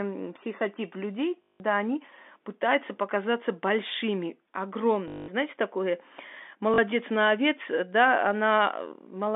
психотип людей, когда они пытаются показаться большими, огромными. Знаете, такое молодец на овец, да, она молодца